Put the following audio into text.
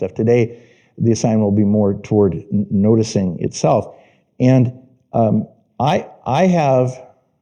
stuff. Today, the assignment will be more toward noticing itself. And um, I, I have